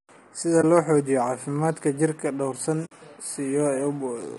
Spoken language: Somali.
si loo xoojiyo caafimaadka jidhka dhowr siyaabood: